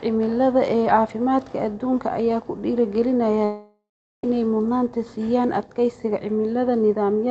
cimilada ee caafimaadka adduunka ayaa ku dhiirigelinaya inay mudnaanta siiyaan adkeysiga cimilada nidaamyada